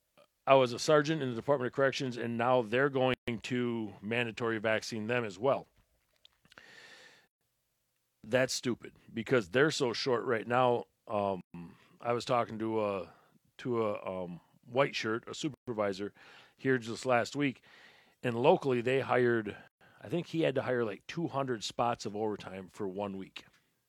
I was a sergeant in the Department of Corrections, and now they're going to mandatory vaccine them as well. That's stupid because they're so short right now. Um, I was talking to a to a um, white shirt, a supervisor, here just last week, and locally they hired. I think he had to hire like 200 spots of overtime for one week.